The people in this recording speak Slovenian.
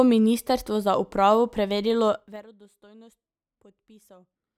ministrstvo za upravo preverilo verodostojnost podpisov.